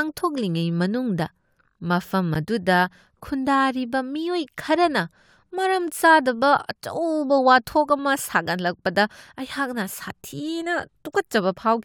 ꯄꯥꯡꯊꯣꯛꯂꯤꯉꯩ ꯃꯅꯨꯡꯗ ꯃꯐꯝ ꯑꯗꯨꯗ ꯈꯨꯟꯗꯥꯔꯤꯕ ꯃꯤꯑꯣꯏ ꯈꯔꯅ ꯃꯔꯝ ꯆꯥꯗꯕ ꯑꯆꯧꯕ ꯋꯥꯊꯣꯛ ꯑꯃ ꯁꯥꯒꯠꯂꯛꯄꯗ ꯑꯩꯍꯥꯛꯅ ꯁꯥꯊꯤꯅ ꯇꯨꯀꯠꯆꯕ ꯐꯥꯎꯈꯤ